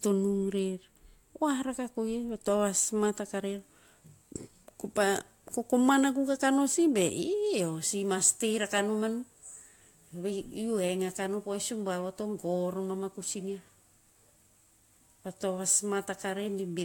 ito nung rer. Oah raka koheh va toa va smat akah rer. Ko pah, kokoman akuk aka no si be, ih eo si mas te rakah no manuh. Eo ve to iu heng akah no po o voh e subuav to gor non ama kosin niah. Pa toa va smat akah rer bi